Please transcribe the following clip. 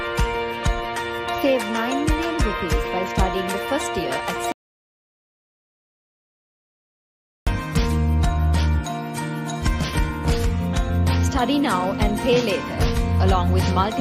Save 9 million rupees by studying the first year at study now and pay later, along with multiple